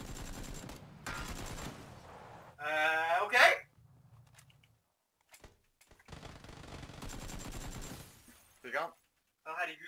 Uh, OK. Fikk han? Ja, herregud,